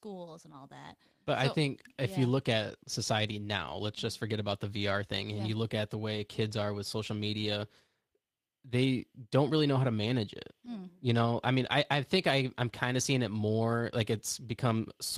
schools and all that. But so, I think if yeah. you look at society now, let's just forget about the VR thing and yeah. you look at the way kids are with social media, they don't really know how to manage it. Hmm. You know, I mean, I, I think I, I'm kind of seeing it more like it's become